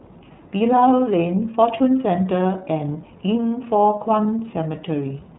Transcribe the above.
Bilal Lane Fortune Centre and Yin Foh Kuan Cemetery